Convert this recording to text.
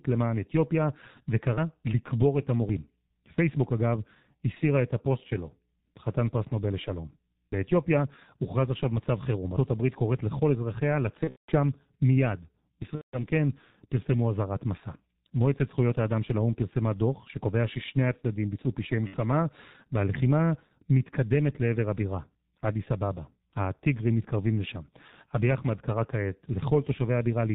למען אתיופיה, וקרא לקבור את המורדים. פייסבוק, אגב, הסירה את הפוסט שלו, חתן פרס נובל לשלום. באתיופיה הוכרז עכשיו מצב חירום. ארה"ב קוראת לכל אזרחיה לצאת משם מיד. בישראל כן פרסמו אזהרת מסע. מועצת זכויות האדם של האו"ם פרסמה דוח שקובע ששני הצדדים ביצעו פשעי מלחמה, והלחימה מתקדמת לעבר הבירה, אדיס אבבה. הטיגרים מתקרבים לשם. אבי אחמד קרא כעת לכל תושבי הבירה